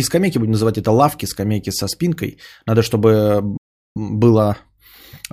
скамейки будем называть, это лавки, скамейки со спинкой. Надо, чтобы была